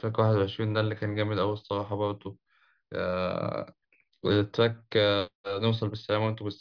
تراك واحد وعشرين ده اللي كان جامد أوي الصراحة برضه آه، التراك آه، نوصل بالسلامة وانتوا